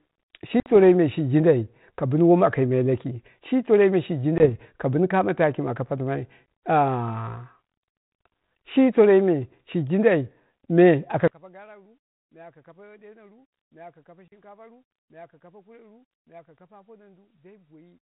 shi trorime shi jindai ka bɨn wom aka yimai laki shi toroi me ka bɨn kano taki mɨ aka patɨmai a shi toroi me shi jindai me aka kape garakru, me aka kape ɗeno ru, me aka kape shinkapa ru, me aka kape kureru, me aka kape aponen du, dai boyi